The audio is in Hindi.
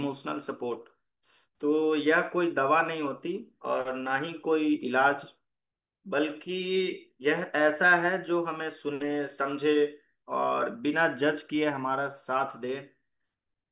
इमोशनल सपोर्ट तो यह कोई दवा नहीं होती और ना ही कोई इलाज बल्कि यह ऐसा है जो हमें सुने समझे और बिना जज किए हमारा साथ दे